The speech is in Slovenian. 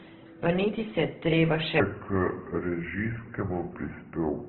Vrniti se je treba še k režijskemu prispevku.